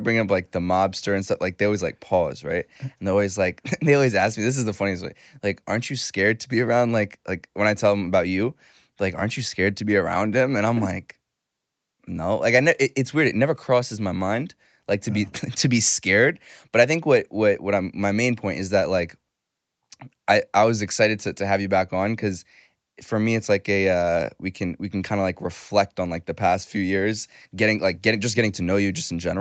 bringing up like the mobster and stuff, like they always like pause, right? And they always like they always ask me. This is the funniest way. Like, aren't you scared to be around? Like like when I tell them about you, like, aren't you scared to be around him? And I'm like, no. Like I know it, it's weird. It never crosses my mind like to be yeah. to be scared. But I think what what what I'm my main point is that like I I was excited to to have you back on because for me it's like a uh, we can we can kind of like reflect on like the past few years getting like getting just getting to know you just in general